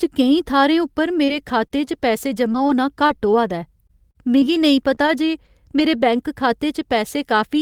केईं थाह्रें उप्पर मेरे खाते च पैसे जमा होना घट्ट होआ दा ऐ ।मिगी नेईं पता जे मेरे बैंक खाते च पैसे काफी